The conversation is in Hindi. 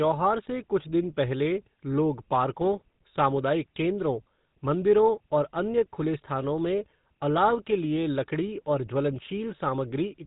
त्योहार से कुछ दिन पहले लोग पार्कों, सामुदायिक केंद्रों, मंदिरों और अन्य खुले स्थानों में अलाव के लिए लकड़ी और ज्वलनशील सामग्री